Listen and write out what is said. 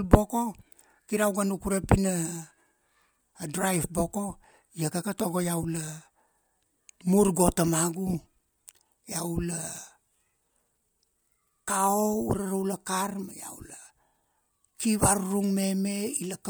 boko, kir iauga nukure pi na drive boko, iakaka tago iau la, mur go tamagu. Iau la kau ura raula kar ma iau la, ki varurung meme, ila